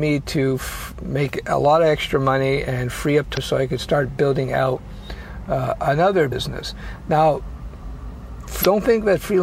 me to f- make a lot of extra money and free up so I could start building out uh, another business. Now, f- don't think that